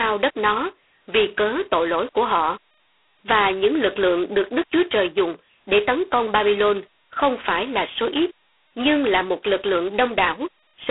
hao đất nó vì cớ tội lỗi của họ. Và những lực lượng được Đức Chúa Trời dùng để tấn công Babylon không phải là số ít, nhưng là một lực lượng đông đảo sẽ